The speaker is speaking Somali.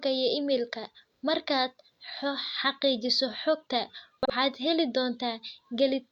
iyo email-ka. Markaad xaqiijiso xogta, waxaad heli doontaa galitaan